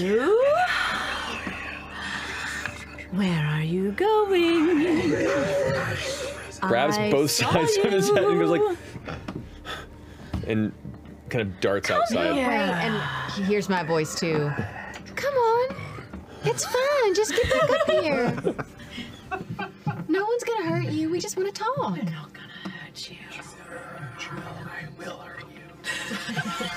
Where are you going? Grabs I both sides you. of his head and goes like, and kind of darts Come outside. Here. and he hears my voice too. Come on, it's fine. Just get back up here. No one's gonna hurt you. We just want to talk. They're not gonna hurt you. hurt you. I will hurt